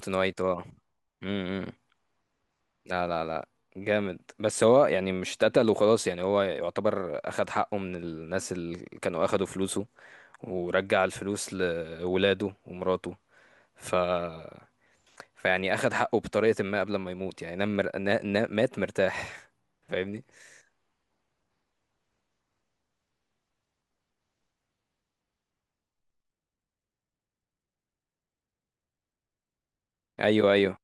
نوعيته اه لا لا لا جامد بس هو يعني مش اتقتل وخلاص يعني هو يعتبر اخد حقه من الناس اللي كانوا اخدوا فلوسه ورجع الفلوس لولاده ومراته ف فيعني اخد حقه بطريقة ما قبل ما يموت يعني نام مر... نا... نا... مات مرتاح فاهمني ايوه ايوه